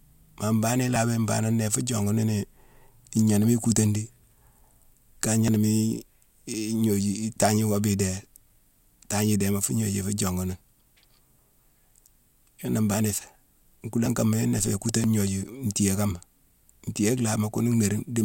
Ma mbangh i lhaabéye mbané né ifu jongu nini ignénééme ni ikutodingh, ka gnéname ii itangne iwobe idé. Itangni idéma fu gnuju ifu jongu nini. Yuna mbangh ifé. Nkuulane kama, yuna ifé ikuta-gnoju ntiyé kama. Ntiyé nlhaabema kune nhéérine. Dii